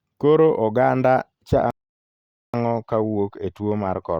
Koro oganda chang'o kawuok e tuo mar